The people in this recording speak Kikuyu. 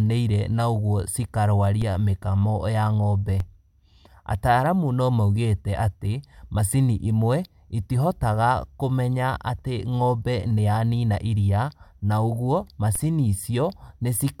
na ũguo cikarwaria mĩkamo ya ng'ombe. Ataalamu no maũgĩte atĩ, macini imwe itihotaga kũmenya atĩ ng'ombe nĩ yanina iria, na ũguo, macini icio